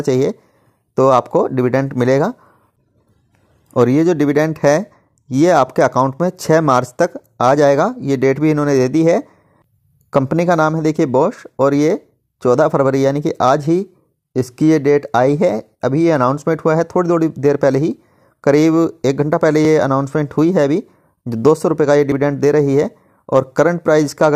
चाहिए तो आपको डिविडेंट मिलेगा और ये जो डिविडेंट है ये आपके अकाउंट में छः मार्च तक आ जाएगा ये डेट भी इन्होंने दे दी है कंपनी का नाम है देखिए बॉश और ये चौदह फरवरी यानी कि आज ही इसकी ये डेट आई है अभी ये अनाउंसमेंट हुआ है थोड़ी थोड़ी देर पहले ही करीब एक घंटा पहले ये अनाउंसमेंट हुई है अभी जो दो सौ रुपये का ये डिविडेंड दे रही है और करंट प्राइस का अगर